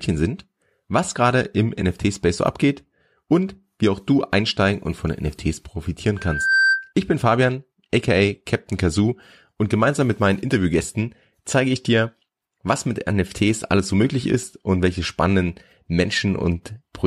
sind, was gerade im NFT-Space so abgeht und wie auch du einsteigen und von NFTs profitieren kannst. Ich bin Fabian, aka Captain Kazoo und gemeinsam mit meinen Interviewgästen zeige ich dir, was mit NFTs alles so möglich ist und welche spannenden Menschen und